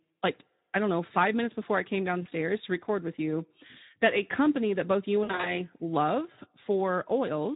like, I don't know, five minutes before I came downstairs to record with you, that a company that both you and I love for oils